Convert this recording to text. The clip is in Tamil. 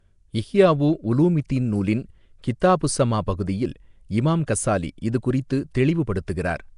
இஹ்யாவு உலூமித்தீன் நூலின் கிதாபுஸ்ஸமா பகுதியில் இமாம் கஸ்ஸாலி இது குறித்து தெளிவுபடுத்துகிறார்.